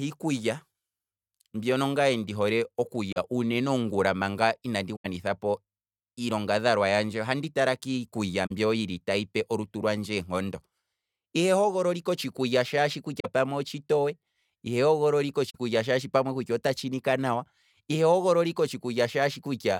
hiikulya mbyono ndi hole okulya ongula onene ngaye manga indi gwanithapo iilonga dhalwa yandje, ohandi tala kiikulya mbyo yili tayipe olutu lwandje eenkondo, ihe hogolola ike otshikulya shaashi pamwe otshitowe. ihe hogolola otshikulya shaashi pamwe otatshi nika nawa, ihe hogolola ike otshikulya kutya